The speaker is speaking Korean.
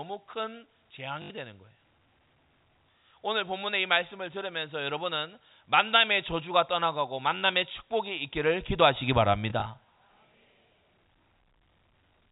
너무 큰 재앙이 되는 거예요. 오늘 본문의 이 말씀을 들으면서 여러분은 만남의 저주가 떠나가고 만남의 축복이 있기를 기도하시기 바랍니다.